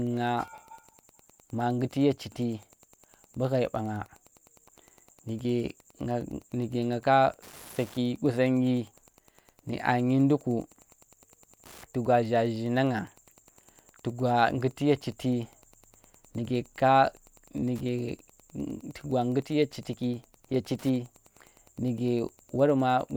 qunngu ma nguiye citi mbu ghai ɓannga, nuge nuge nga ka saki qusongi ndu annyi nduku, tu gwa zhazhi nang ngang. Tu gwa nguti ye citi nuge ka nuge warma mbu